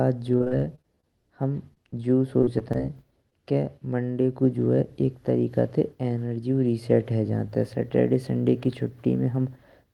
बाद जो है हम जियु सोचन्तेंये मंडे को जो है एक तरीका ते इनर्जी रिसेट है जान्तेंये। सैटरडे, संडे के छुट्टी में हम